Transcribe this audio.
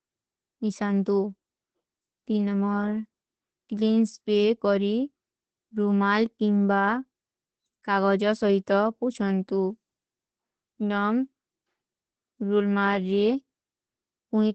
ନିଶଂତୁ। ଦୀ ନମର, କିଲିଂଜ ପେ କରୀ ରୁମାଲ କିମବା କାଗଜା ସହୀତ ପୁଛଂତୁ। ଦୂଈ ନମର, କିଲିଂଜ ପେ